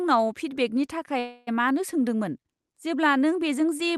आंनाव फिडबेकनि थाखाय मानो सोंदोंमोन, जेब्ला नों बेजों जेबो